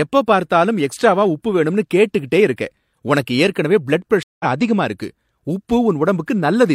எப்பப் பார்த்தாலும் எக்ஸ்ட்ராவா உப்பு வேணும்னு கேட்டுட்டே இருக்க! உனக்கு ஏற்கனவே பிளட் பிரஷர் அதிகமா இருக்கு, உப்பு உன் உடம்புக்கு நல்லது